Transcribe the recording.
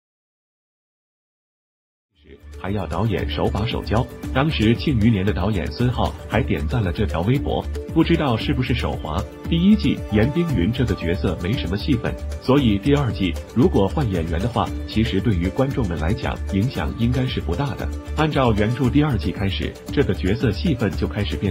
人发视频直指肖战演戏时还要导演手把手教。当时庆余年的导演孙浩还点赞了这条微博。不知道是不是手滑，第一季严冰云这个角色没什么戏份，所以第二季如果换演员的话，其实对于观众们来讲影响应该是不大的。按照原著，第二季开始这个角色戏份就开始变